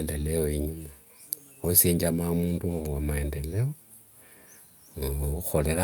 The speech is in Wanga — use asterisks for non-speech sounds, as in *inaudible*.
maendeleo inyuma. khwesie njamanga omundu *hesitation* maendeleo. *noise* oukhorera